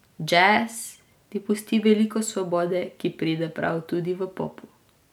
Džez ti pusti veliko svobode, ki pride prav tudi v popu.